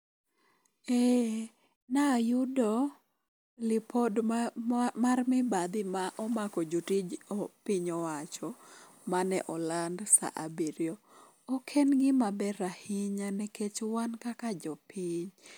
E nayudo ripot mar mibadhi ma omako jotij piny owacho mane oland sa abiryo. Ok en gimaber ahinya nikech wan kaka jopiny,